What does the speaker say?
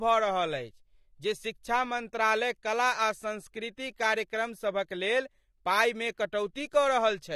भऽ रहल अछि जे शिक्षा मन्त्रालय कला आ संस्कृति कार्यक्रम सभक लेल पाइमे कटौती कऽ रहल